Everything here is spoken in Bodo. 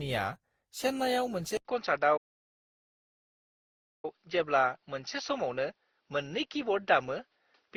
चेन्नाईआव मोनसे कनसार्टआव जेब्ला मोनसे समावनो मोन 2 कीब'र्ड दामो बिथाङा